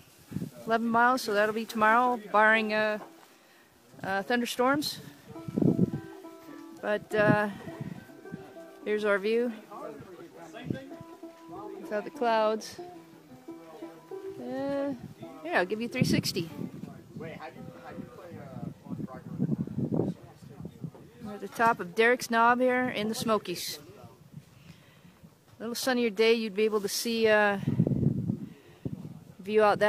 11 miles, so that'll be tomorrow, barring uh, uh, thunderstorms. But uh, here's our view without the clouds. Uh, yeah, I'll give you 360. We're at the top of Derrick's Knob here in the Smokies. A little sunnier day, you'd be able to see uh, view out